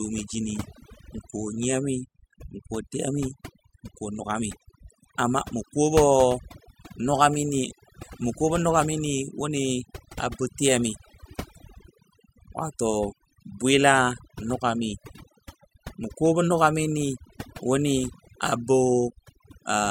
umi Jɨnt, n kuwo nyi yamɨ, n kuwo tiyamɨ n kuwo nogwami. mə kuwo bo- nugwamɨnɨ nima ku wobə no gwamɨnɨ nimə ku wobə nogwa mɨnɨ-woni abəti Yamɨ bwɨ La-